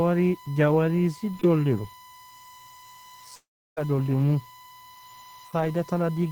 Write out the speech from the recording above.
Jawari Jawarisi doliru, Samaka dolimu, Faidatala digda